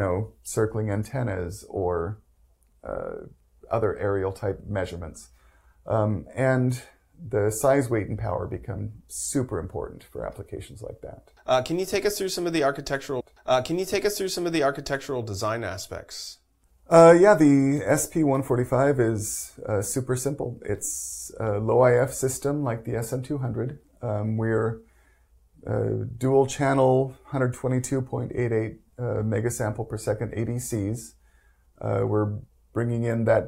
know, circling antennas or uh, other aerial type measurements. Um, and the size, weight, and power become super important for applications like that. Uh, can you take us through some of the architectural design aspects? Uh, yeah, the SP145 is uh, super simple. It's a low IF system like the SM200. Um, we're uh, dual channel 122.88 uh, megasample per second ADCs. Uh, we're bringing in that